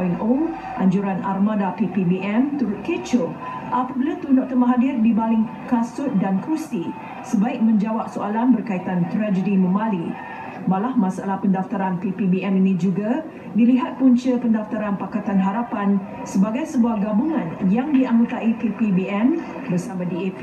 anjuran armada PPBM turut kecoh apabila Tun Dr. Mahathir dibaling kasut dan kursi, sebaik menjawab soalan berkaitan tragedi memali Malah masalah pendaftaran PPBM ini juga dilihat punca pendaftaran Pakatan Harapan sebagai sebuah gabungan yang dianggotai PPBM bersama DAP,